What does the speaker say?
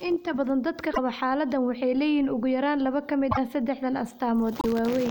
Inta badan dadka qaba xaaladdan waxay leeyihiin ugu yaraan laba ka mid ah saddexdan astaamood waaweyn.